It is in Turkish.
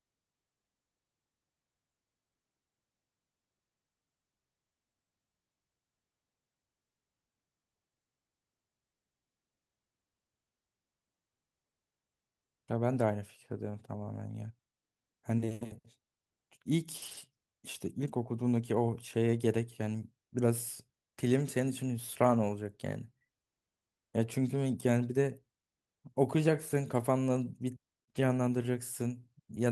Ya ben de aynı fikirdeyim tamamen ya. Hani İlk işte ilk okuduğundaki o şeye gerek yani biraz film senin için hüsran olacak yani. Ya çünkü yani bir de okuyacaksın kafanla bir canlandıracaksın ya